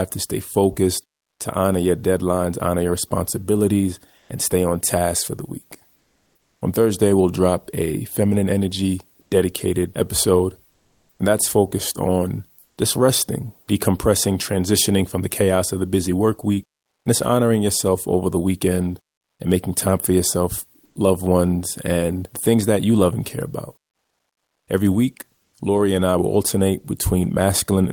to stay focused, to honor your deadlines, honor your responsibilities, and stay on task for the week. On Thursday, we'll drop a feminine energy dedicated episode, and that's focused on just resting, decompressing, transitioning from the chaos of the busy work week, and it's honoring yourself over the weekend and making time for yourself loved ones, and things that you love and care about. Every week, Laurie and I will alternate between masculine